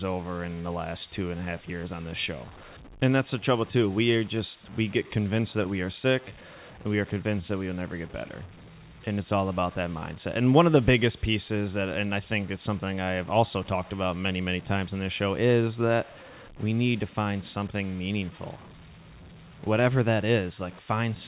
over in the last two and a half years on this show. And that's the trouble too. We are just we get convinced that we are sick, and we are convinced that we will never get better. And it's all about that mindset. And one of the biggest pieces that, and I think it's something I have also talked about many many times in this show, is that we need to find something meaningful whatever that is, like find